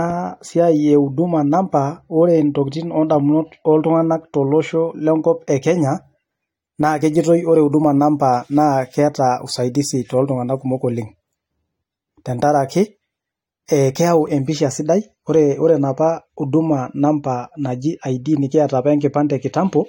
siai e huduma namba ,ore ntokitin ondamunot oltunganak to losho le nkop e Kenya naa kejotoi ore huduma namba naa keata usaidizi too iltungana kumok oleng, tengaraki keyau empisha sidai. Ore napa huduma namba najii ID nikieta nkipande ekitambo,